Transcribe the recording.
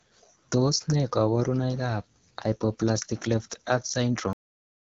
Tos nee koborunoikab Hypoplastic left heart syndrome?